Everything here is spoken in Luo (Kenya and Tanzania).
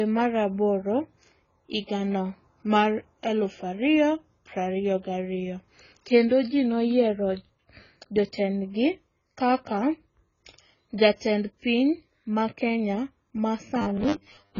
mara aboro igano mar elufu ariyo prariyo gariyo. Kendo ji ne oyiero jotendgi kaka jatend piny ma Kenya masani